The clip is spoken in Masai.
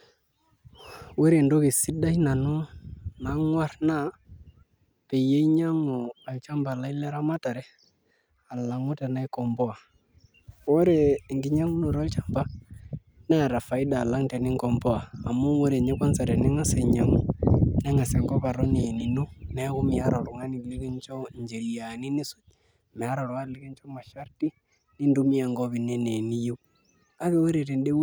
Ore entoki sidai nanu nanyorr naa peyie ainyiang'u olchamba laai leramatare alang'u tenaikomboa, ore enkinyiang'unoto olchamba neeta faida oleng' alang' teninkomboa amu ore ninye kwanza[cs[ tening'as ainyiang'u neng'as enkop aton aa enino neeku meeta oltung'ani likincho ncheriani nisuj, meeta oltung'ani likincho masharti nintumia enkop ino enaa eniyieu kake ore tende